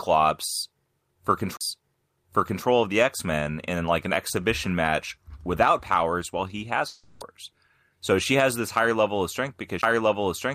Cyclops for control of the X Men in like an exhibition match without powers while he has powers. So she has this higher level of strength